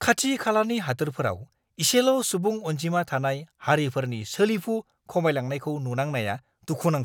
खाथि-खालानि हादोरफोराव इसेल' सुबुं अनजिमा थानाय हारिफोरनि सोलिफु खमायलांनायखौ नुनांनाया दुखुनांथाव!